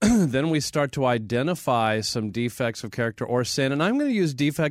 then we start to identify some defects of character or sin. And I'm going to use defects